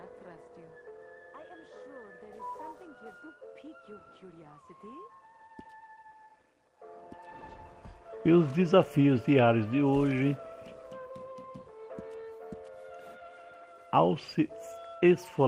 E os desafios diários de hoje alces esfolados,